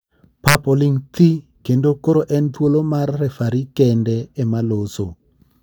Pap oling thii kendo koro en thuolo mar referi kende ema loso.